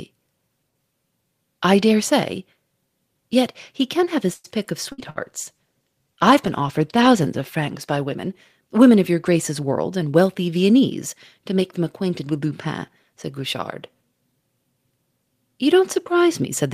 I dare say. Yet he can have his pick of sweethearts. I've been offered thousands of francs by women, women of your grace's world and wealthy Viennese, to make them acquainted with Lupin, said Guerchard. You don't surprise me, said the